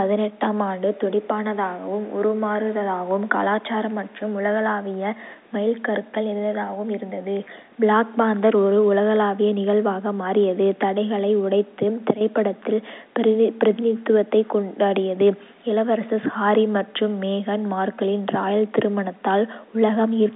ஆம் ஆண்டு துடிப்பானதாகவும், உருமாறும்தாகவும், கலாச்சார மற்றும் உலகளாவிய மைல்கற்கள் நிறைந்ததாகவும் இருந்தது. பிளாக் பாந்தர் ஒரு உலகளாவிய நிகழ்வாக மாறியது, தடைகளை உடைத்து, திரைப்படத்தில் பிரதிநிதித்துவத்தைக் கொண்டாடியது. இளவரசர் ஹாரி மற்றும் மேகன் மார்கலின் ராயல் திருமணத்தால் உலகம்